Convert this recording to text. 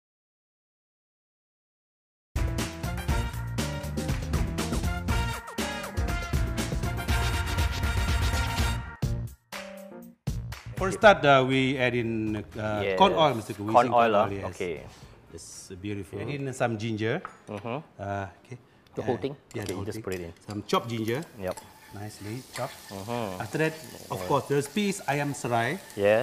For start, uh, we add in uh, yes. corn oil, Mr. Kuhu. Corn oil, corn oil yes. okay. It's beautiful. Mm. Add in some ginger. Mm -hmm. uh, okay. The whole uh, thing? Yeah, okay, the whole you just put it in. Some chopped ginger. Yep. nicely chopped. Mm-hmm. After that, of course, the piece ayam serai. Yeah.